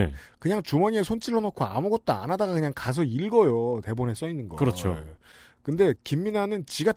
네. 그냥 주머니에 손질러놓고 아무것도 안 하다가 그냥 가서 읽어요. 대본에 써 있는 거. 그렇죠. 예. 근데 김민아는 지가